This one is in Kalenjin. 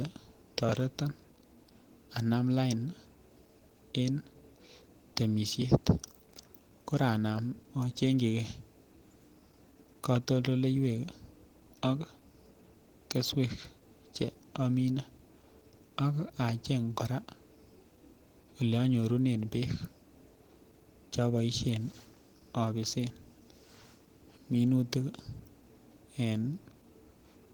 toreton anam lain en temishet koranam ochenjikee kotondoleiwek ok keswek che omine ak acheng koraa elonyorunen beek choboishen obisen minutik en